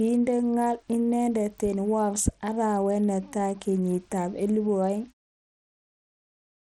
kol inendet eng Wolves arawet netai kenyit ab elipu aeng ak taman ak tisab.